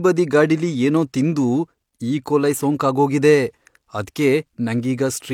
ಬದಿ ಗಾಡಿಲಿ ಏನೋ ತಿಂದು ಈಕೋಲೈ ಸೋಂಕಾಗೋಗಿದೆ, ಅದ್ಕೆ ನಂಗೀಗ